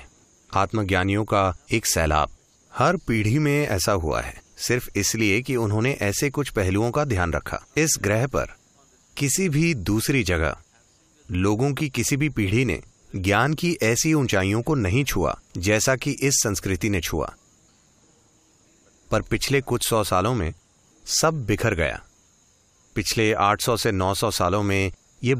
आत्मज्ञानियों का एक सैलाब हर पीढ़ी में ऐसा हुआ है सिर्फ इसलिए कि उन्होंने ऐसे कुछ पहलुओं का ध्यान रखा इस ग्रह पर किसी भी दूसरी जगह लोगों की किसी भी पीढ़ी ने ज्ञान की ऐसी ऊंचाइयों को नहीं छुआ जैसा कि इस संस्कृति ने छुआ पर पिछले कुछ सौ सालों में सब बिखर गया पिछले 800 से 900 सालों में ये